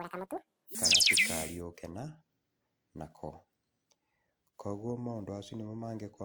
kamũtu kana cukari ũke nako. Koguo mau nĩmo maũndũ marĩa mangĩkorwo